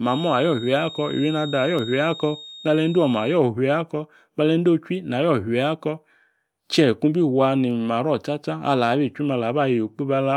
mamo̱ ayo̱ ofie ako iywènado̱ ayo̱ ofie ako̱ mali e̱ncle̱ ochwi ayo̱ ofie ako̱ che kung bi fua ni maro tsatsa ali abi chwi me̱ ala aba yeeya me